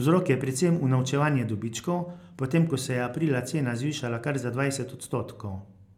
Vzrok je predvsem unovčevanje dobičkov, potem ko se je aprila cena zvišala kar za dvajset odstotkov.